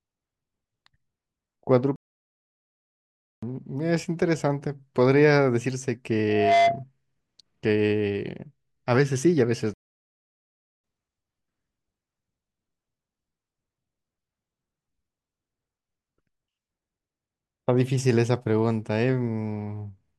Cuadrúpedo, es interesante. Podría decirse que, que a veces sí y a veces Está difícil esa pregunta, ¿eh? Mm,